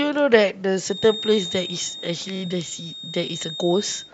you know that the certain place there is actually there is there is a ghost